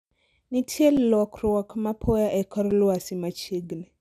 nitie lokruok mapoya e kor lwasi machiegni